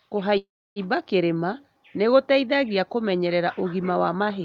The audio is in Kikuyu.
Kũhaimba kĩrĩma nĩgũteithagia kũmenyerera ũgima wa